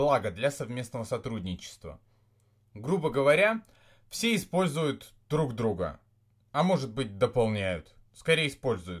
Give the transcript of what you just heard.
благо для совместного сотрудничества. Грубо говоря, все используют друг друга. А может быть дополняют. Скорее используют.